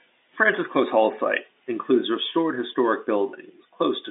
Francis Close Hall site includes restored historic buildings close to